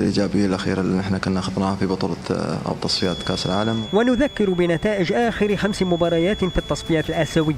الإيجابية الأخيرة اللي نحن كنا أخذناها في بطولة أو آه، تصفيات كأس العالم ونذكر بنتائج آخر خمس مباريات في التصفيات الآسيوية